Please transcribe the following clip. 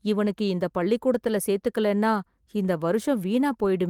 இவனுக்கு இந்த பள்ளிக்கூடத்துல சேத்துக்கலேன்னா இந்த வருஷம் வீணாப்போய்டுமே,